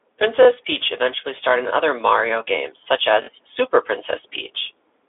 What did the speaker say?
Princess Peach eventually starred in other "Mario" games such as "Super Princess Peach".